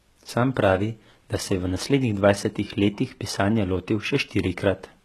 Sam pravi, da se je v naslednjih dvajsetih letih pisanja lotil še štirikrat.